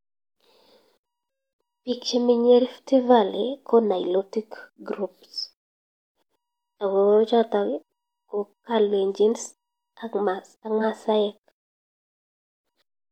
Piik che menye rift valley ko nilotic group ako chotok ko kalenjin ak maasaek